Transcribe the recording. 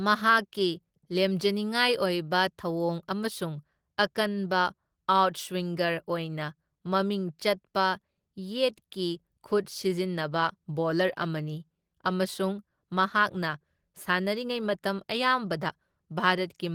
ꯃꯍꯥꯛꯀꯤ ꯂꯦꯝꯖꯅꯤꯡꯉꯥꯏ ꯑꯣꯏꯕ ꯊꯧꯑꯣꯡ ꯑꯃꯁꯨꯡ ꯑꯀꯟꯕ ꯑꯥꯎꯠꯁ꯭ꯋꯤꯡꯒꯔ ꯑꯣꯢꯅ ꯃꯃꯤꯡ ꯆꯠꯄ ꯌꯦꯠꯀꯤ ꯈꯨꯠ ꯁꯤꯖꯤꯟꯅꯕ ꯕꯣꯂꯔ ꯑꯃꯅꯤ ꯑꯃꯁꯨꯡ ꯃꯍꯥꯛꯅ ꯁꯥꯅꯔꯤꯉꯩ ꯃꯇꯝ ꯑꯌꯥꯝꯕꯗ ꯚꯥꯔꯠꯀꯤ